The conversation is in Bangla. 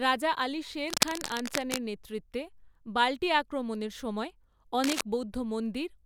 রাজা আলী শের খান আনচানের নেতৃত্বে বাল্টি আক্রমণের সময় অনেক বৌদ্ধ মন্দির